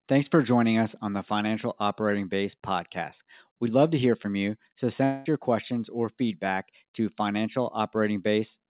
Thanks for joining us on the Financial Operating Base podcast. We'd love to hear from you, so send your questions or feedback to financialoperatingbase